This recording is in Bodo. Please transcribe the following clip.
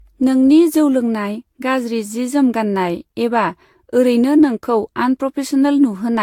नोंनि जौ लोंनाय, गाज्रि जि जोम गान्नाय, एबा ओरैनो नोंखौ आनप्रफेशनेल नुहोनाय